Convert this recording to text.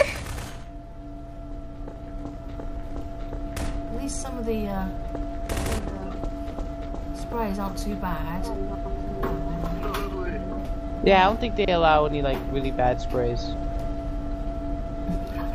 At least some of the uh, sprays aren't too bad. Yeah, I don't think they allow any like really bad sprays.